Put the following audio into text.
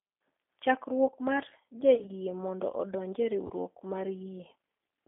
Chakruok mar jayie mondo odonj e riwruok mar yie.